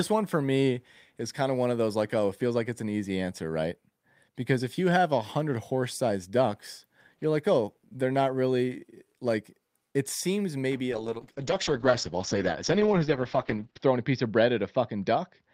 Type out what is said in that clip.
one for me is kind of one of those like, oh, it feels like it's an easy answer, right? Because if you have 100 horse sized ducks, you're like, oh, they're not really like it seems maybe a little ducks are aggressive. I'll say that. It's anyone who's ever fucking thrown a piece of bread at a fucking duck